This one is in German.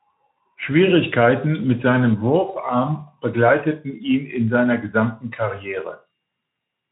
Schwierigkeiten mit seinem Wurfarm begleiteten ihn in seiner gesamten Karriere.